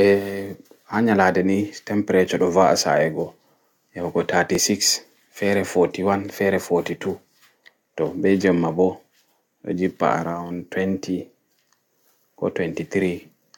Eeh ha nyalaaɗe ni tempreture ɗo wa'a sa'I go yahugo thirty six fere forty one fere forty two fere ɓe jemma ɓo ɗo jimma twenty ko twenty three